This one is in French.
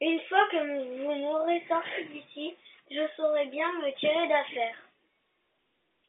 Une fois que vous m'aurez sortie d'ici, je saurai bien me tirer d'affaires.